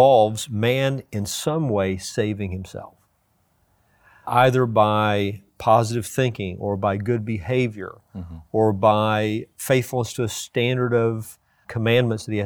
involves man in some way saving himself, either by positive thinking or by good behavior mm-hmm. or by faithfulness to a standard of commandments that he